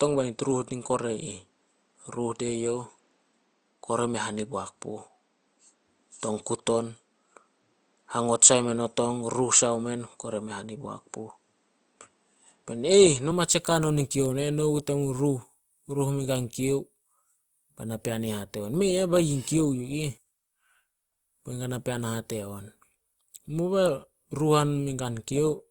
tong be nit ruh in kore ih." Ruh die youh, kore mei hani boak puh. Tong kut on, hangon sai men o tong, ruh sai o men. Kore mei hani boak puh. "Aih, noma tsek hanon in kiou nen, nogut mu ruh- ruh muin kan kiou." Napean i ih, hate on, "Mei ah, ba yin kiou yu ih." Bei ganapean hate on, "Mu be ruh hanun muin gan kiou."